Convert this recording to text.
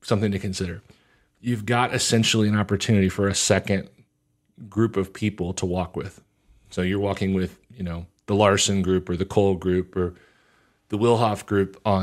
something to consider. You've got essentially an opportunity for a second group of people to walk with. So you're walking with, you know, the Larson group or the Cole group or the Wilhoff group on,